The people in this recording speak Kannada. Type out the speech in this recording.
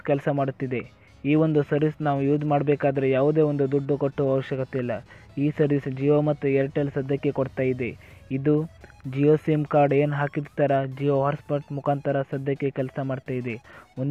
ಕೆಲಸ ಮಾಡುತ್ತಿದೆ ಈ ಒಂದು ಸರ್ವಿಸ್ ನಾವು ಯೂಸ್ ಮಾಡಬೇಕಾದ್ರೆ ಯಾವುದೇ ಒಂದು ದುಡ್ಡು ಕೊಟ್ಟು ಅವಶ್ಯಕತೆ ಇಲ್ಲ ಈ ಸರ್ವಿಸ್ ಜಿಯೋ ಮತ್ತು ಏರ್ಟೆಲ್ ಸದ್ಯಕ್ಕೆ ಕೊಡ್ತಾ ಇದೆ ಇದು ಜಿಯೋ ಸಿಮ್ ಕಾರ್ಡ್ ಏನು ಹಾಕಿರ್ತಾರ ಜಿಯೋ ಹಾಟ್ಸ್ಪಾಟ್ ಮುಖಾಂತರ ಸದ್ಯಕ್ಕೆ ಕೆಲಸ ಮಾಡ್ತಾ ಇದೆ